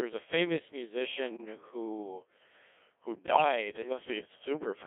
there's a famous musician who who died it must be super